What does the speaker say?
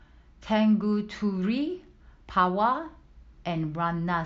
Tanguturi Pawan and Ramnath